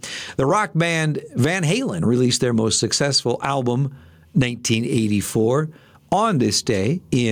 The rock band Van Halen released their most successful album, 1984, on this day